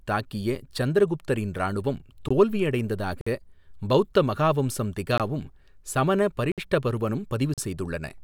தாக்கிய சந்திரகுப்தரின் இராணுவம் தோல்வியடைந்ததாக பௌத்த மகாவம்சம் திகாவும் சமண பரிஷ்டபர்வனும் பதிவு செய்துள்ளன.